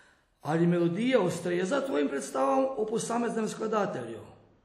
Ali melodija ustreza tvojim predstavam o posameznem skladatelju?